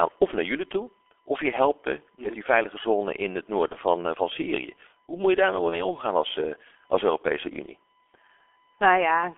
gaan of naar jullie toe, of je helpt me met mhm. die veilige zone in het noorden van, eh, van Syrië. Hoe moet je daar nou mee omgaan als, als Europese Unie? Nou ja,